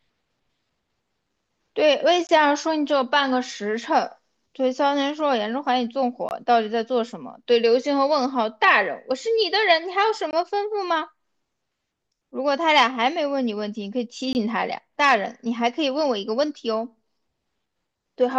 对，魏先生说你只有半个时辰，对萧炎说我严重怀疑你纵火，到底在做什么？对刘星和问号大人，我是你的人，你还有什么吩咐吗？如果他俩还没问你问题，你可以提醒他俩。大人，你还可以问我一个问题哦。对浩